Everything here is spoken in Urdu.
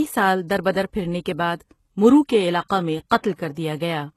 سال دربدر پھرنے کے بعد مرو کے علاقہ میں قتل کردیا گیا ۔